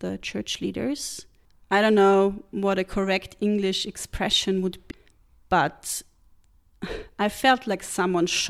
the church leaders. I don't know what a correct English expression would but I felt like someone